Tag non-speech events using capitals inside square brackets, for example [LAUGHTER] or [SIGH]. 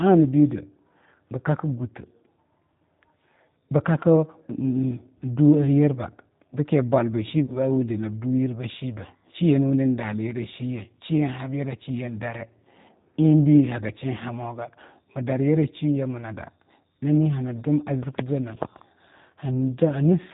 anabide bii kakki gotteh, bii kakki [NOISE] duwoeah yirba bikeah bwalba sheabe ba wundi nab duh yirba sheabe sheaye nii wundi daali yira sheaye sheaye hab yira sheaye eing darreah eing bii hagi shenhamoga mii dar yira sheaye munada nani hani dum a ziki geneah [HESITATION] hani